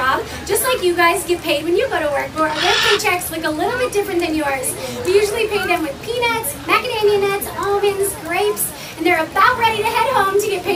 job, just like you guys get paid when you go to work, but their paychecks look a little bit different than yours. We usually pay them with peanuts, macadamia nuts, almonds, grapes, and they're about ready to head home to get paid